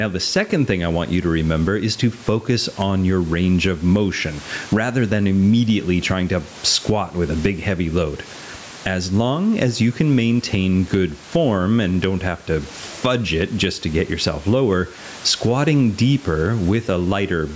Now, the second thing I want you to remember is to focus on your range of motion rather than immediately trying to squat with a big heavy load. As long as you can maintain good form and don't have to fudge it just to get yourself lower, Squatting deeper with a lighter